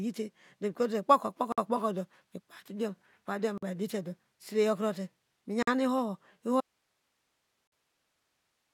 eyrite me kwete kpoko kpoko kpoko do iyen idiom na idite do isere yokrote miyan ohoho ihohome